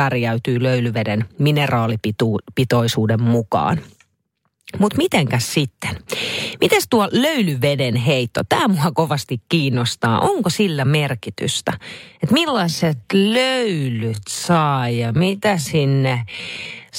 värjäytyy löylyveden mineraalipitoisuuden mukaan. Mutta mitenkäs sitten? Mites tuo löylyveden heitto? Tämä mua kovasti kiinnostaa. Onko sillä merkitystä? Et millaiset löylyt saa ja mitä sinne